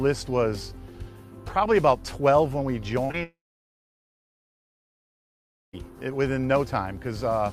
list was probably about 12 when we joined within no time because uh,